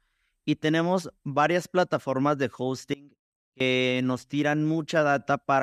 Y tenemos varias plataformas de hosting que nos tiran mucha data para